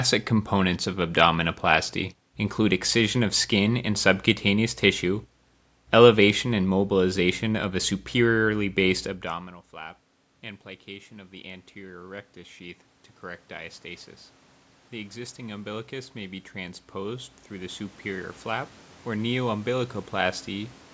components of abdominoplasty include excision of skin and subcutaneous tissue, elevation and mobilization of a superiorly based abdominal flap, and plication of the anterior rectus sheath to correct diastasis. The existing umbilicus may be transposed through the superior flap, or neo-umbilicoplasty,